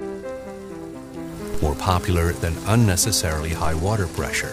More popular than unnecessarily high water pressure.